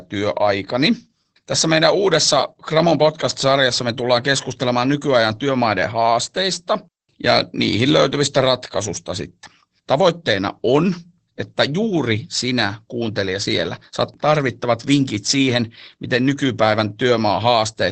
työaikani. Tässä meidän uudessa Kramon podcast-sarjassa me tullaan keskustelemaan nykyajan työmaiden haasteista ja niihin löytyvistä ratkaisusta sitten. Tavoitteena on että juuri sinä kuuntelija siellä saat tarvittavat vinkit siihen, miten nykypäivän työmaa haasteet